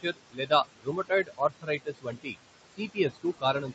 లేదా rheumatoid arthritis వంటి CTS కు కారణం కావచ్చు.